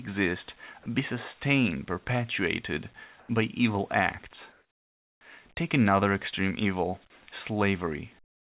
exist, be sustained, perpetuated by evil acts. Take another extreme evil slavery.